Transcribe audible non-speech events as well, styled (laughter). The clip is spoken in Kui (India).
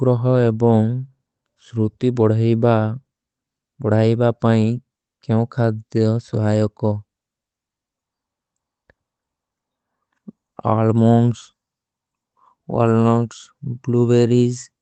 ଏବୋଂ ସୁରୂତି ବଢାଈବା ବଢାଈବା ପାଈ। କ୍ଯୋଂ ଖାତ ଦେଵା ସୁହାଯପ କୋ। (hesitation) Almonds, walnuts, blueberries,